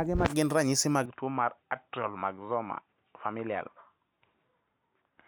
Mage magin ranyisi mag tuo mar Atrial myxoma, familial?